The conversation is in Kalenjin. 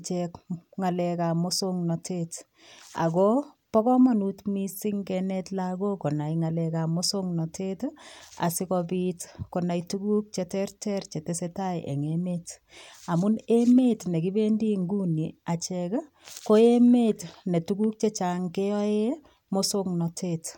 icheek ngaleek ab mosognotet, ago bo komonut misiing kineet lagook ngalek ab mosognotet iih asigobiit konai tuguuk cheterter chetesetai en emet omun emet negibendii inguni acheek iih ko emet netuguk chechang keyoee mosognotet.